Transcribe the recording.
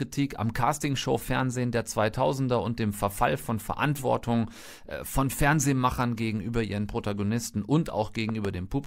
am Castingshow-Fernsehen der 2000er und dem Verfall von Verantwortung äh, von Fernsehmachern gegenüber ihren Protagonisten und auch gegenüber dem